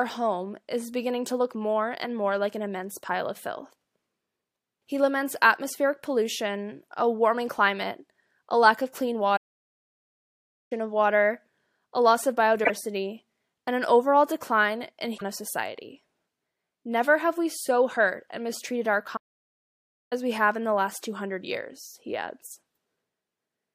home, is beginning to look more and more like an immense pile of filth. He laments atmospheric pollution, a warming climate, a lack of clean water, of water, a loss of biodiversity, and an overall decline in of society. Never have we so hurt and mistreated our common as we have in the last 200 years, he adds.